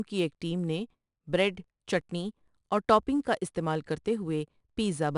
کی ایک ٹیم نے بریڈ، چٹنی اور ٹاپنگ کا استعمال کرتےہوئے پیزا